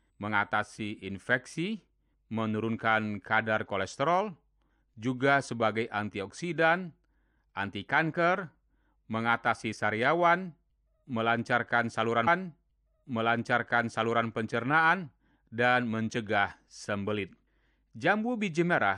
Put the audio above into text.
mengatasi infeksi, menurunkan kadar kolesterol, juga sebagai antioksidan, anti kanker, mengatasi sariawan, melancarkan saluran pencernaan, dan mencegah sembelit. Jambu biji merah